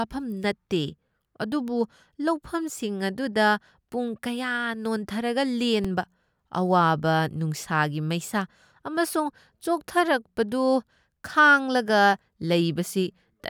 ꯋꯥꯐꯝ ꯅꯠꯇꯦ, ꯑꯗꯨꯕꯨ ꯂꯧꯐꯝꯁꯤꯡ ꯑꯗꯨꯗ ꯄꯨꯡ ꯀꯌꯥ ꯅꯣꯟꯊꯔꯒ ꯂꯦꯟꯕ, ꯑꯋꯥꯕ ꯅꯨꯡꯁꯥꯒꯤ ꯃꯩꯁꯥ ꯑꯃꯁꯨꯡ ꯆꯣꯛꯊꯔꯛꯄꯗꯨ ꯈꯥꯡꯂꯒ ꯂꯩꯕꯁꯤ,